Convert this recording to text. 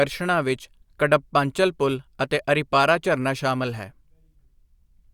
ਆਕਰਸ਼ਣਾਂ ਵਿੱਚ ਕਡੱਪਾਂਚਲ ਪੁਲ ਅਤੇ ਅਰਿਪਾਰਾ ਝਰਨਾ ਸ਼ਾਮਲ ਹੈ।